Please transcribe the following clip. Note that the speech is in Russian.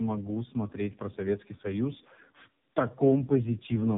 могу смотреть про Советский Союз в таком позитивном